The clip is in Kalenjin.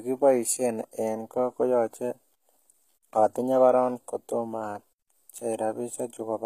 chekibaishen en go koyache atinye koron kotomo asich rabishak chukabo